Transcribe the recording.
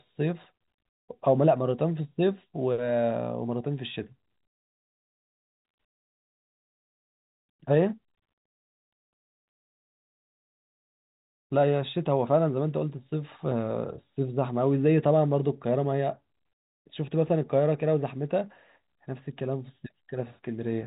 الصيف أو ما- لا مرتين في الصيف و- ومرتين في الشتاء هي لا هي الشتاء هو فعلا زي ما انت قلت الصيف آه، الصيف زحمة قوي زي طبعا برضو القاهرة ما هي شفت مثلا القاهرة كده وزحمتها نفس الكلام في الصيف كده في اسكندرية